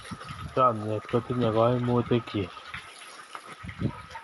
Chomnyet kotinyei kaimutiikchi.